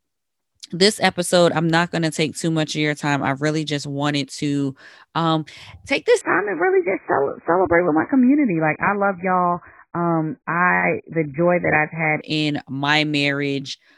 this episode, I'm not going to take too much of your time. I really just wanted to um, take this time and really just shel- celebrate with my community. Like I love y'all. Um, I the joy that I've had in my marriage